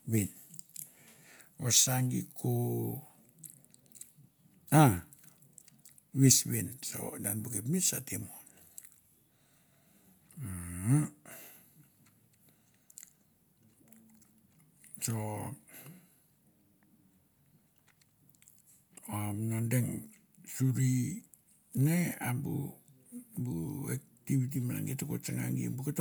ven, vasa gi ko a ves ven sivunan a bu kapnets a te mon, umm so om no deng suri ne am bu, bu bu activity malan geit ko tsanga gi, bu koto